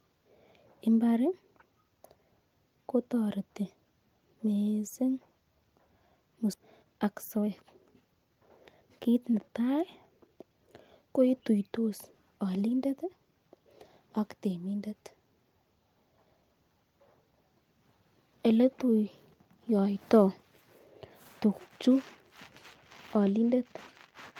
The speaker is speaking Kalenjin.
imbar kotoreti mising ak soet. Kiit netai koituitos olindet ak temindet. Ele ituiyoito tuguchu olindet